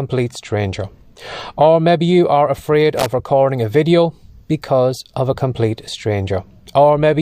complete stranger. Or maybe you are afraid of recording a video because of a complete stranger. Or maybe